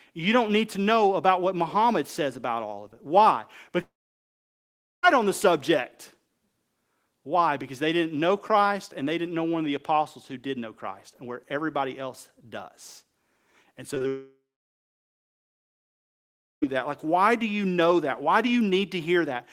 You don't need to know about what Muhammad says about all of it. Why? Because write on the subject. Why? Because they didn't know Christ and they didn't know one of the apostles who did know Christ and where everybody else does. And so there's you that? Like, why do you know that? Why do you need to hear that?